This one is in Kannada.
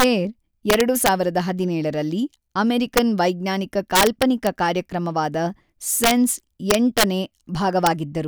ಖೇರ್, ಎರಡು ಸಾವಿರದ ಹದಿನೇಳರಲ್ಲಿ ಅಮೇರಿಕನ್ ವೈಜ್ಞಾನಿಕ ಕಾಲ್ಪನಿಕ ಕಾರ್ಯಕ್ರಮವಾದ ಸೆನ್ಸ್ ಎಂಟನೇ ಭಾಗವಾಗಿದ್ದರು.